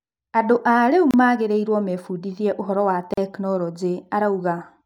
"Andũ airũ magĩrĩirwo mebundithie ũhoro wa tekinoronjĩ," arauga.